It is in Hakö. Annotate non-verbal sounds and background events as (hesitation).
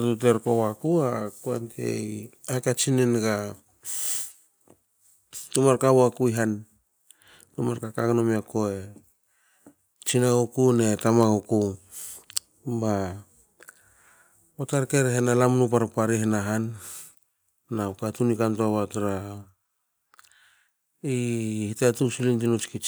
tu terko waku (hesitation) ko antuei hakatsi enga tu mar kawaku i han tumar kaka gno miaku e tsinaguku ne tama guku. ba (hesitation) pota rke e rehena lam mnu parpari hana han na katun i kantua wa tra i (hesitation) hitatung silin tuinu